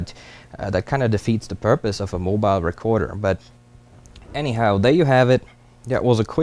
uh, that kind of defeats the purpose of a mobile recorder. But anyhow, there you have it that was a quick